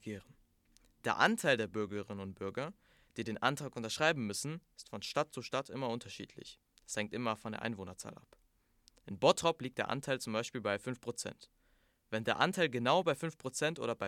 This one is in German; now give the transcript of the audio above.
Der Anteil der Bürgerinnen und Bürger, die den Antrag unterschreiben müssen, ist von Stadt zu Stadt immer unterschiedlich. Es hängt immer von der Einwohnerzahl ab. In Bottrop liegt der Anteil zum Beispiel bei 5%. Wenn der Anteil genau bei 5% oder bei